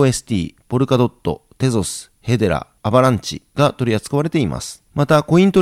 IOST、ポルカドット、テゾス、ヘデラ、アバランチが取り扱われています。また、コイント